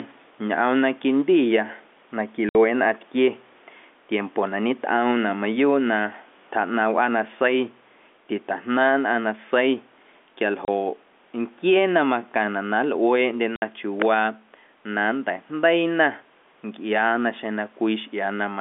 ñꞌoom na quindiya na quilue nnꞌaⁿtquie tiempo na ñetꞌoomnaꞌ mayuuꞌ na tjaꞌnaⁿ wꞌaanasei, titajnaaⁿꞌ nnꞌaⁿ nasei quialjoꞌ nquieena macaⁿnaꞌ na nlꞌueeꞌndyena chiuuwaa na nnteijndeiina ncꞌiaana xeⁿ na cwii xꞌiaana